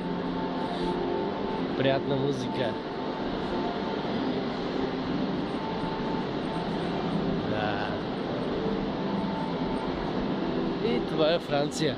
Приятна музика. Да. И това е Франция.